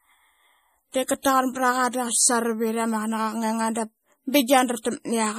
de qataqan braqa de qasa saravit i ama qanaqaqa qanganga dap bingia dra takmat ni aqa